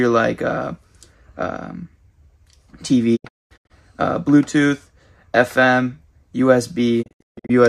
your like uh, um, TV, uh, Bluetooth, FM, USB, and your